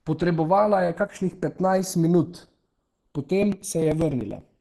Potrebovala je kakšnih petnajst minut, potem se je vrnila.